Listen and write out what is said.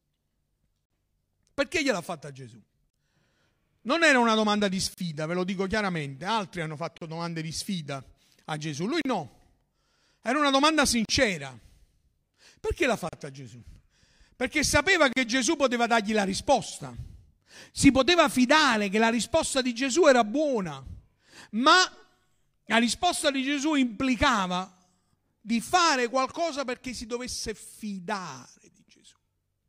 Perché gliel'ha fatta Gesù? Non era una domanda di sfida, ve lo dico chiaramente, altri hanno fatto domande di sfida a Gesù, lui no. Era una domanda sincera perché l'ha fatta Gesù? Perché sapeva che Gesù poteva dargli la risposta. Si poteva fidare che la risposta di Gesù era buona, ma la risposta di Gesù implicava di fare qualcosa perché si dovesse fidare di Gesù